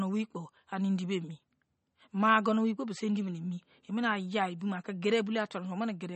wei kpo ani indi me emi emini aya ebimo kon aki akede bulu mai tuwa sina bar omini kede